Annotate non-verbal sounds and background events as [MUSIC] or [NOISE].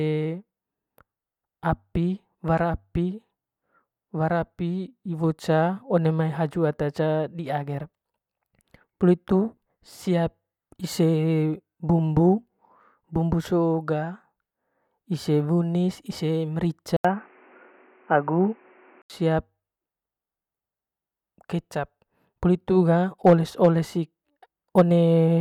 ise wara a'pi wara api wara api wara api one mai haju ata ce dia [UNINTELLIGIBLE] puli itu siap ise bumbu bumbu soo ga ise wunis ise merica agu siap kecap puli hitu ga oles oles one